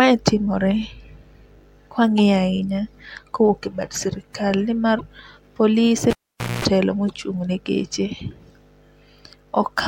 Mae timore kwang'iyo ahinya kowuok e bad sirkal nimar polise jotelo kata mochung ne geche ok kaw